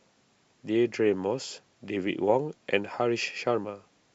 Deirdre Moss David Wong and Haresh Sharma